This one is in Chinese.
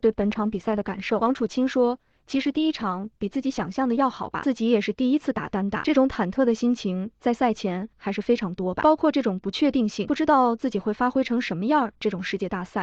对本场比赛的感受，王楚钦说。其实第一场比自己想象的要好吧，自己也是第一次打单打，这种忐忑的心情在赛前还是非常多吧，包括这种不确定性，不知道自己会发挥成什么样，这种世界大赛，